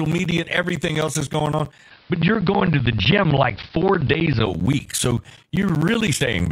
media and everything else that's going on. But you're going to the gym like four days a week, so you're really staying